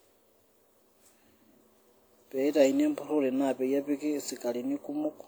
[] itauni empurrore na peyie epiki isikarini kumok,